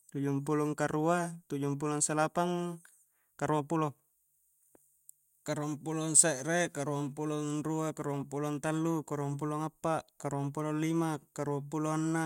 tujung pulo karua, tujung pulo salapang, karua pulo karua pulo se're, karua pulo rua, karua pulo tallu, karua pulo appa, karua pulo lima, karua pulo annang